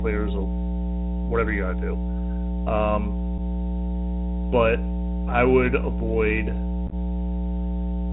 Slayers or whatever you got to do. Um, but I would avoid